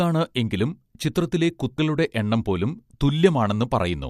എങ്കിലും ചിത്രത്തിലെ കുത്തുകളുടെ എണ്ണം പോലും തുല്യമാണെന്ന് പറയുന്നു